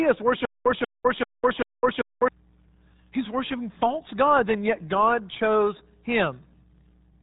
worshiping He's worshiping false gods, and yet God chose him.